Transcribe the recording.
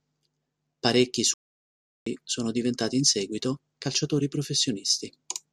Parecchi suoi sono diventati in seguito calciatori professionisti.